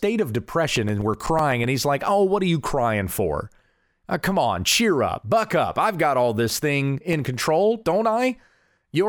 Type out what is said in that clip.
state of depression and we're crying and he's like, "Oh, what are you crying for? Uh, come on, cheer up, buck up. I've got all this thing in control, don't I?" Your